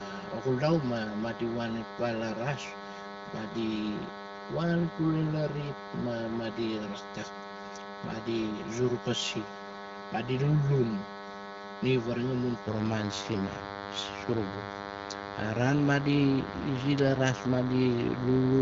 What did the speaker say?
xulau ma madi waan ipaa la raas mai, waan ikula la rip, ma madi raktaak. Maadi zuruk a si, madi lulun. Ni faraxain amun poroman surugu. A raan maadi zi la raas. di lulun,